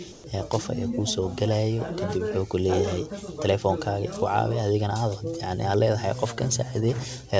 ee qof aya kuso gelaya kadib wuxuu kuleyahay talefonkaga igu caawi adigana inta ad ledahay qofkan saacidee ayad